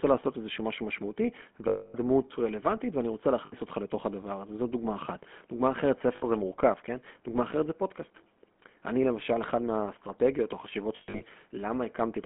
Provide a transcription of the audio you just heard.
לעשות איזשהו משהו משמעותי, ואתה דמות רלוונטית, ואני רוצה להכניס אותך לתוך הדבר הזה. זו דוגמה אחת. דוגמה אחרת, ספר זה מורכב, כן? דוגמה אחרת זה פודקאסט. אני למשל, אחת מהאסטרטגיות או החשיבות שלי, למה הקמתי את